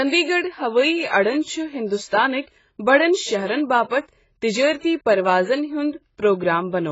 چندی گڑھ ہوٲیی اڈن چھ ہندوستان کٮ۪ن بڑٮ۪ن شہرن باپتھ تجٲرتی پروازن ہنٛد پرٛوگرٛام